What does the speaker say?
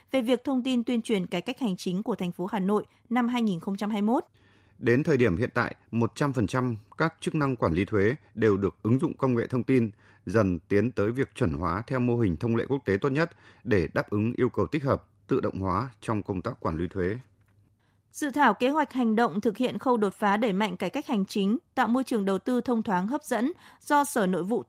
về việc thông tin tuyên truyền cải cách hành chính của thành phố Hà Nội năm 2021. Đến thời điểm hiện tại, 100% các chức năng quản lý thuế đều được ứng dụng công nghệ thông tin, dần tiến tới việc chuẩn hóa theo mô hình thông lệ quốc tế tốt nhất để đáp ứng yêu cầu tích hợp tự động hóa trong công tác quản lý thuế Dự thảo kế hoạch hành động thực hiện khâu đột phá đẩy mạnh cải cách hành chính, tạo môi trường đầu tư thông thoáng hấp dẫn do Sở Nội vụ